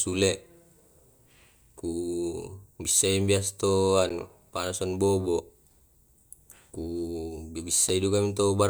sule ku bissai mi biasa to anu panasuan bobo ku di bissai duka mi to